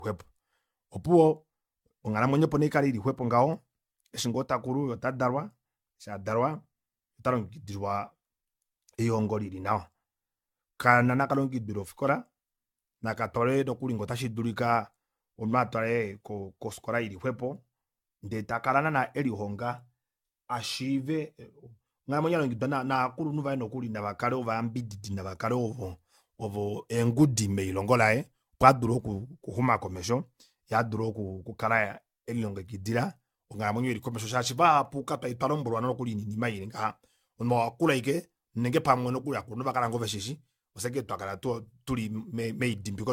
xwepo opuwo onghalamwenyo opo nee ikale ili xwepo ngaho eshi ngoo takulu yee otadalwa eshi adalwa ota longekidilwa elihongo lili nawa okaana naka longekidilwe ofikola naka twalwe noku ngee ota shidulika omunhu atwalwe ko kofikola ili xwepo ndee takala naana elihonga ashiive onghalamwenyo yalongekidwa novakulunhu vaye nokuli nava kale ovayambididi navakale ovo eengudi melihongo laye opo adule okuxuma komesho yee adule oku kala elilongekidila onghalamwenyo oyo ili komesho shaashi vahapu kakwali twalombwelwa nokuli noinima ei ili ngaha omunhu owakula ashike nenge pamwe nokuli aakulunhu ovakala ngoo veshishi ofye ashike twakala tuli melidimbiko